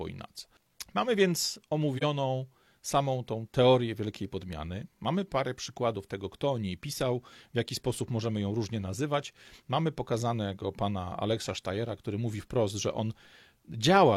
bo i na co. Mamy więc omówioną samą tą teorię wielkiej podmiany. Mamy parę przykładów tego, kto o niej pisał, w jaki sposób możemy ją różnie nazywać. Mamy pokazanego pana Aleksa Sztajera, który mówi wprost, że on działa